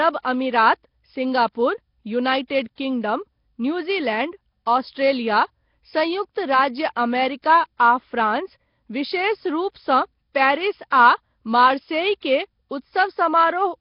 अरब अमीरात, Singapore, United Kingdom, New Zealand, Australia, सन्युक्त राज्य अमेरिका आ फ्रांस, विशेष रूप सँ पेरिस आ मार्सेई केर, उत्सव समारोह